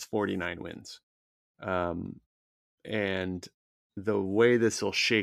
49 wins. Um, and the way this will shake